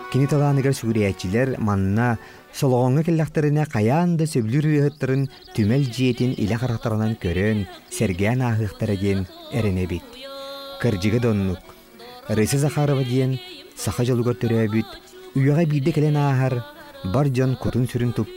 кинеталаныгар сүгүрәчилер манна Солоғоңы келләқтеріне қаянды сөбілір үйеттірін түмел жиетін ілі қарақтарынан көрін, сәрген ағықтырыген әріне бит. Кіржігі доннук. Рысы Захарова дейін, сақа жолуға түрі бүт, Үйеға бейді келен ағар, бар жан күтін сүрін тұппыт,